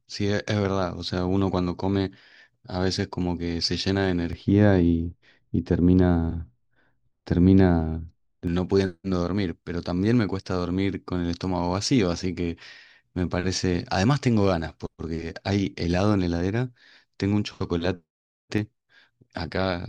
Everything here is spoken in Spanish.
Sí, e- es verdad. O sea, uno cuando come a veces como que se llena de energía y, y termina, termina no pudiendo dormir. Pero también me cuesta dormir con el estómago vacío, así que me parece... Además tengo ganas porque hay helado en la heladera, tengo un chocolate. acá